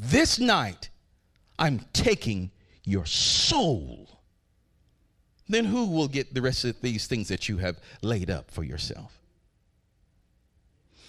This night I'm taking your soul then who will get the rest of these things that you have laid up for yourself?